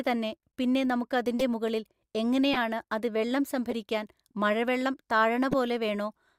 തന്നെ പിന്നെ നമുക്ക് അതിൻ്റെ മുകളിൽ എങ്ങനെയാണ് അത് വെള്ളം സംഭരിക്കാൻ മഴവെള്ളം താഴണ പോലെ വേണോ